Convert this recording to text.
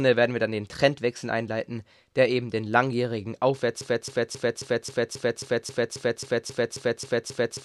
drinnen werden wir dann den Trendwechsel einleiten, der eben den langjährigen Aufwärtstrend